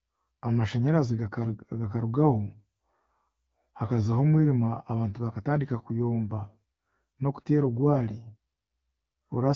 amashanyarazi gakar gakarugaho, hakazaho omwirima abantu bakatandika kuyomba n'okuteera ogwari, orabaasa